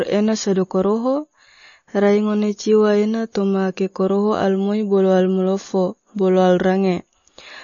ena sado koroho rai ngone ciwa ena toma ake koroho almoi bolo almolofo bolo alrange,